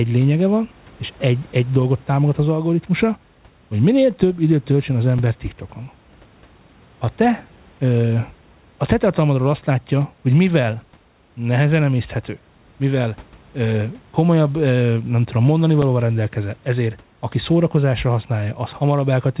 lényege van, és egy, egy dolgot támogat az algoritmusa, hogy minél több időt töltsön az ember TikTokon. A te ö, a te tartalmadról azt látja, hogy mivel nehezen emészthető, mivel ö, komolyabb, ö, nem tudom, mondani valóban rendelkezel, ezért aki szórakozásra használja, az hamarabb elkatintja,